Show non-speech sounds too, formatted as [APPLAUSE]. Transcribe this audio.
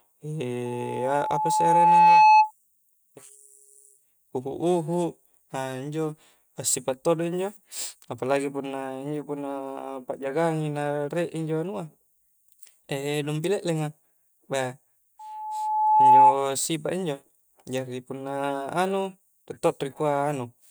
[HESITATION] e' apa isse' arengna injo' e' uhu'-uhu' assipa' to do injo' palagi punna, injo' punna pa'jagangi' na re'na injo' anua' e' dumpi le'lenga bah injo' assipa' injo', jari' punna anu' re' to dikua' anu,